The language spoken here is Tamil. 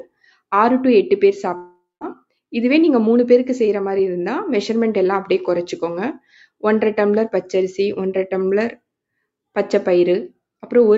ஆறு டு எட்டு பேர் சாப்பிட்லாம் இதுவே நீங்கள் மூணு பேருக்கு செய்கிற மாதிரி இருந்தால் மெஷர்மெண்ட் எல்லாம் அப்படியே குறைச்சிக்கோங்க ஒன்றரை டம்ளர் பச்சரிசி ஒன்றரை டம்ளர் பச்சை பயிறு அப்புறம் ஒரு